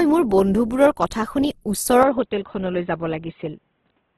মোৰ বন্ধুবোৰৰ কথা শুনি ওচৰৰ হোটেলখনলৈ যাব লাগিছিল